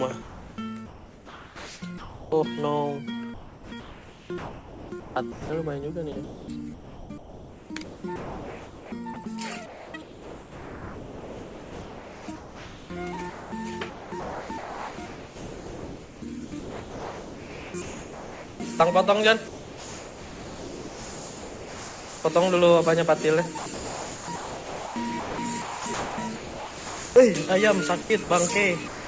Oh no. Patilnya lumayan juga nih ya. Tang potong John. Potong dulu apanya patilnya. Eh, ayam sakit bangke.